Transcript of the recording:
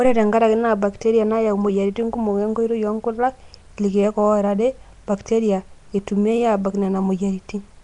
Ore tenkaraki naa bakteria nayau moyiaritin kumok enkoitoi oonkulak ,ilkeek oorare bakteria eitumiyai aabak nena moyiaritin.